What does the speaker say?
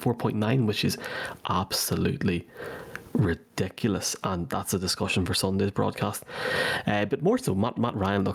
or 4.9, which is absolutely ridiculous. And that's a discussion for Sunday's broadcast. Uh, but more so, Matt, Matt Ryan looks